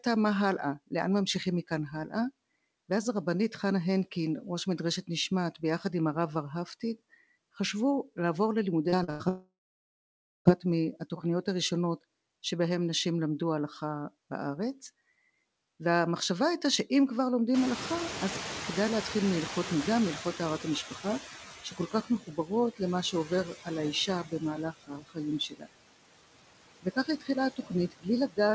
הייתה מה הלאה, לאן ממשיכים מכאן הלאה, ואז הרבנית חנה הנקין, ראש מדרשת נשמת, ביחד עם הרב ורהפטיג, חשבו לעבור ללימודי ההלכה, אחת מהתוכניות הראשונות שבהן נשים למדו הלכה בארץ, והמחשבה הייתה שאם כבר לומדים הלכה, אז כדאי להתחיל מהלכות נידה, מהלכות טהרת המשפחה, שכל כך מחוברות למה שעובר על האישה במהלך החיים שלה. וככה התחילה התוכנית, בלי לדעת